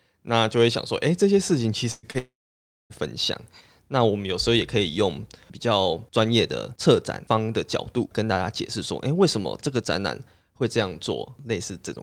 那就会想说，哎，这些事情其实可分享。那我们有时候也可以用比较专业的策展方的角度跟大家解释说，哎，为什么这个展览会这样做，类似这种